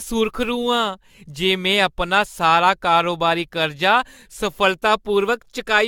सुर्खरू आं जे में अपना सारा कारोबारी कर्जा सफलतापूर्वक चुकाई